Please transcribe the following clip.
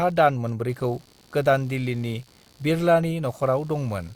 दान मोनब्रैखौ गोदान दिल्लीनि बिड़लानि नखराव दंमोन।